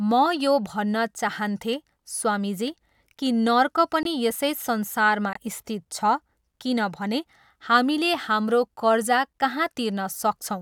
म यो भन्न चाहन्थेँ स्वामीजी, कि नर्क पनि यसै संसारमा स्थित छ, किनभने, हामीले हाम्रो कर्जा कहाँ तिर्न सक्छौँ?